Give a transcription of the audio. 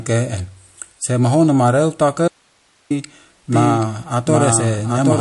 ke'e semahonu mareu take ma atorese nya